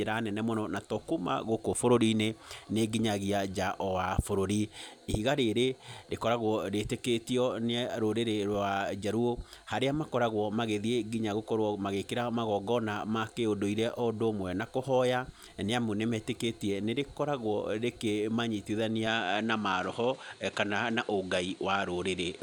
njĩra nene mũno na tokuuma gũkũ bũrũri-inĩ, nĩ nginyagia nja wa bũrũri. Ihiga rĩrĩ rĩkoragwo rĩtĩkĩtio nĩ rũrĩrĩ rwa jaluo harĩa makoragwo magĩthiĩ nginya gũkorwo magĩkĩra magongona ma kĩũndũire, o ũndũ ũmwe na kũhoya, nĩ amu nĩ metĩkĩtie nĩ rĩkoragwo rĩkĩmanyitithania na maroho, kana na ũngai wa rũrĩrĩ